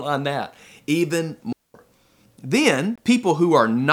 that even more. Then, people who are not